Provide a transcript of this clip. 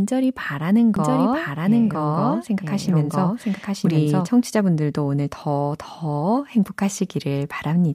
간절히 바라는 것, 예, 이런 거 생각하시면서 우리 청취자분들도 오늘 더, 더 행복하시기를 바랍니다.